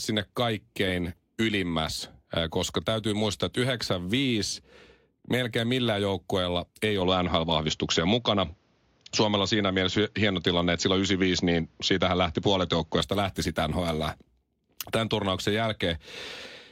sinne kaikkein ylimmäs, ö, koska täytyy muistaa, että 95 melkein millään joukkueella ei ollut NHL-vahvistuksia mukana. Suomella siinä mielessä hieno tilanne, että silloin 95, niin siitähän lähti puolet joukkueesta, lähti sitä NHL tämän turnauksen jälkeen.